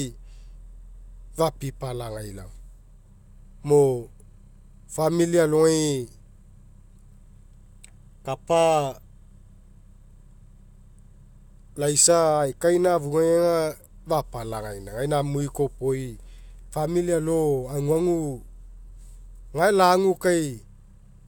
fapipalagai laoma mo famili alogai kapa laisa aekainia afugai fapalapgaina gaina amui kopoga famili alo aguagu gae lagu kai